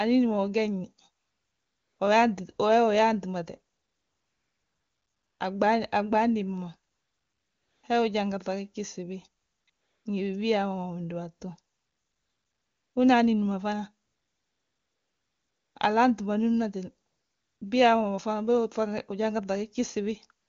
anín ma ugegni uyaanti uyaa uyaantimate, a ɓaali dimba ma he ujanga ŧagi gjif gsibi, ngi bibiyaama ma bindúbatu. Húna anín ma fana, alaanti ma númnatini, biyaama ma fana bége ujanga ŧagi gjif gsibi,